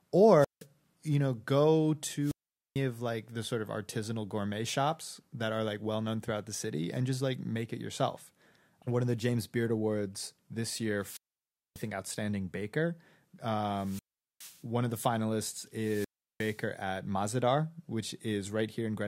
or you know, go to of like the sort of artisanal gourmet shops that are like well known throughout the city and just like make it yourself. One of the James Beard Awards this year Outstanding Baker. Um, one of the finalists at Mah-Ze-Dahr, which is right here in